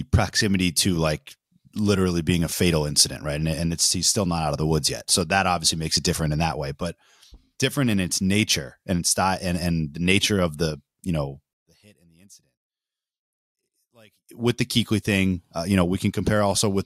proximity to like literally being a fatal incident, right? And, and it's he's still not out of the woods yet, so that obviously makes it different in that way. But different in its nature and its style and and the nature of the you know the hit and the incident. Eh, like with the Kuechly thing, uh, you know, we can compare also with